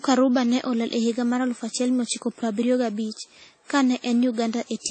Karumba ne olal e higa mar 1975, ka ne en Uganda e